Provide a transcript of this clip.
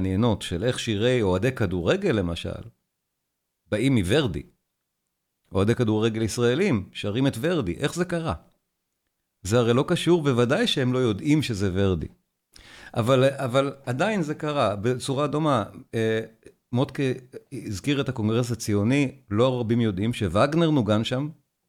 מעניינות של איך שירי אוהדי כדורגל למשל, באים מוורדי. אוהדי כדורגל ישראלים שרים את ורדי, איך זה קרה? זה הרי לא קשור, בוודאי שהם לא יודעים שזה ורדי. אבל, אבל עדיין זה קרה בצורה דומה. אה, מודקה הזכיר את הקונגרס הציוני, לא רבים יודעים שווגנר נוגן שם